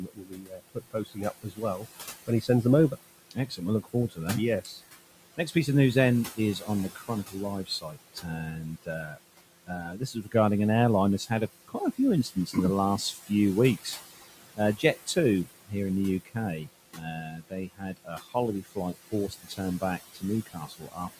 that we'll be posting up as well when he sends them over. Excellent. We'll look forward to that. Yes. Next piece of news then is on the Chronicle Live site, and uh, uh, this is regarding an airline that's had a, quite a few incidents in the last few weeks. Uh, Jet2 here in the UK, uh, they had a holiday flight forced to turn back to Newcastle after